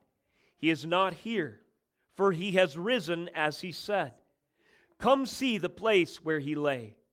He is not here, for he has risen as he said. Come see the place where he lay.